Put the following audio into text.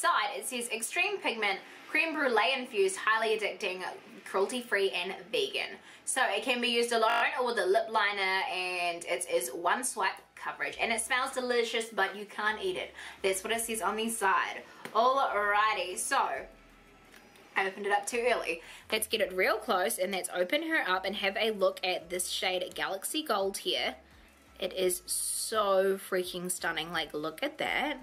side it says Extreme Pigment Creme Brulee Infused Highly Addicting Cruelty Free and Vegan. So it can be used alone or with a lip liner and it is one swipe coverage. And it smells delicious but you can't eat it. That's what it says on the side. Alrighty, so I opened it up too early. Let's get it real close and let's open her up and have a look at this shade Galaxy Gold here. It is so freaking stunning. Like, look at that.